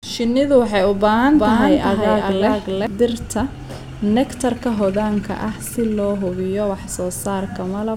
Shinnidu waxay u baahan tahay aagag leh dhirta nectar-ka hodanka ah si loo hubiyo wax soo saarka malabka